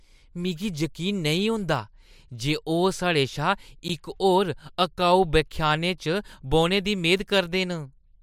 मिगी जकीन नेईं होंदा जे ओह् साढ़े शा इक होर अकाऊ व्याख्यानै च बौह्‌ने दी मेद करदे न।